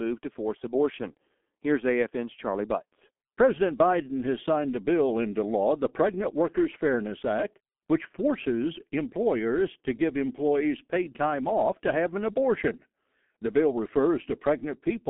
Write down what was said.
move to force abortion. Here's AFN's Charlie Butts. President Biden has signed a bill into law, the Pregnant Workers Fairness Act, which forces employers to give employees paid time off to have an abortion. The bill refers to pregnant people,